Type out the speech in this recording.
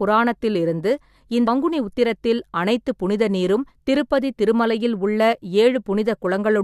புராணத்தில் இருந்து, இந்த பங்குனி உத்திரத்தில், அனைத்து புனித நீரும் திருப்பதி திருமலையில் உள்ள ஏழு புனித குளங்களுடன்